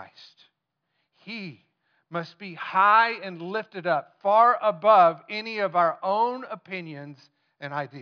Christ. He must be high and lifted up, far above any of our own opinions and